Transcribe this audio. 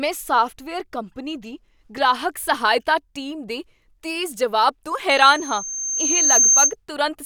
ਮੈਂ software company ਦੀ ਗ੍ਰਾਹਕ ਸਹਾਇਤਾ ਟੀਮ ਦੇ ਤੇਜ਼ ਜਵਾਬ ਤੋਂ ਹੈਰਾਨ ਹਾਂ। ਇਹ ਲਗਭਗ ਤੁਰੰਤ